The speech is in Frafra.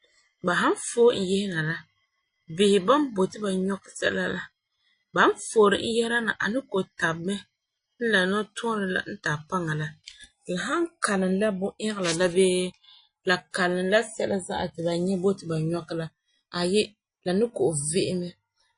Ba han foo e yehena la, behe ban boti ba nyɔkɛ sɛla la ban fori e yehera na la a ni kɔ'ɔm tap mɛ n la natuurum la n tara paŋa la, la han kalam la bun'egela la bɛɛ la kalam la sɛla za'a ti la nyɛ boti ba nyɔkɛ la aayi la ni kɔ'ɔm vee mɛ.